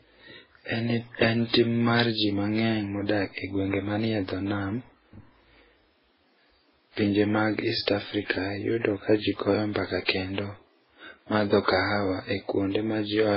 Eni tim ma ji manig'eniy modak e gwenige mani e dho niam e pinije mag East Africa yudo ka ji goyo mbaka kenido madho kahawa e kuonide ma ji